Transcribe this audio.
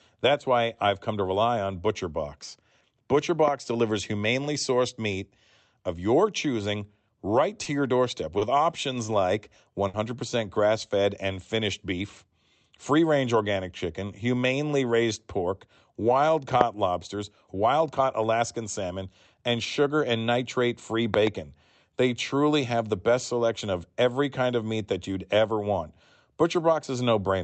That's why I've come to rely on ButcherBox. ButcherBox delivers humanely sourced meat of your choosing right to your doorstep with options like 100% grass fed and finished beef, free range organic chicken, humanely raised pork, wild caught lobsters, wild caught Alaskan salmon, and sugar and nitrate free bacon. They truly have the best selection of every kind of meat that you'd ever want. ButcherBox is a no brainer.